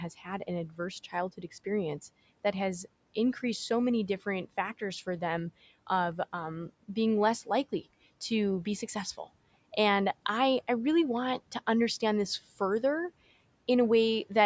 has had an adverse childhood experience that has increased so many different factors for them of um, being less likely to be successful. And I, I really want to understand this further in a way that